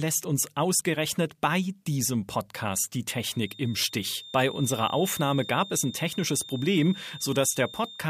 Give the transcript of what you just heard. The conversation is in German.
lässt uns ausgerechnet bei diesem Podcast die Technik im Stich. Bei unserer Aufnahme gab es ein technisches Problem, sodass der Podcast,